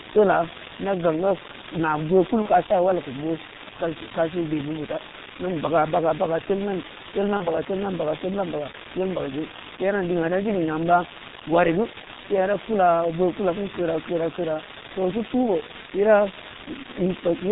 teu la nda gang ga na voo kul kassa wal li keu voo kal kasi belbeu be ta ndau baga baga tel indan tel dan baga tel da baga tel dan baga tel in bag geu sei ya ida kula voo kula kein keurah-keu-rah-keurah tooh teu suu koh ida in pop